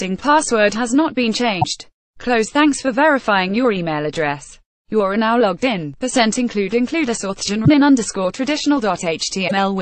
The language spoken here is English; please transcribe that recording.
password has not been changed. Close. Thanks for verifying your email address. You are now logged in. Percent include include a Sorthgen signin underscore traditional.html